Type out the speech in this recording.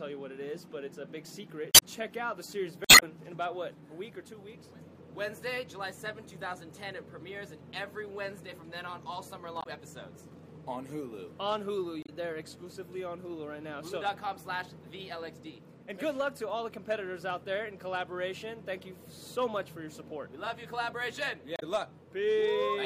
tell you what it is, but it's a big secret. check out the series very soon in about what, a week or two weeks? Wednesday, July 7, 2010, it premieres, and every Wednesday from then on, all summer long, new episodes. On Hulu. On Hulu. it there exclusively on Hulu right now. Hulu.com slash VLXD. And good luck to all the competitors out there in Kollaboration. Thank you so much for your support. We love you, Kollaboration. Yeah, good luck. Peace.